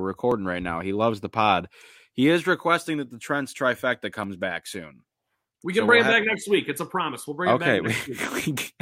recording right now." He loves the pod. He is requesting that the Trent's trifecta comes back soon. We can so bring we'll it back have... next week. It's a promise. We'll bring okay. it back. Okay,